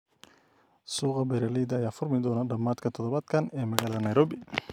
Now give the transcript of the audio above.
Suuqa beeralayda ayaa furmi doona dhamaadka todobaadkan ee magaalada Nairobi